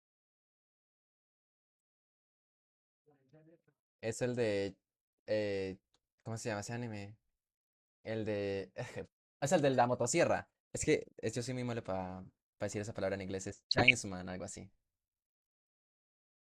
Es el de... eh, ¿cómo se llama ese anime? El de... Es el de la motosierra. Es que es- yo soy muy malo para decir esa palabra en inglés. Es Chainsman, algo así.